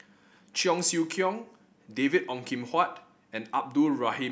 Cheong Siew Keong David Ong Kim Huat and Abdul Rahim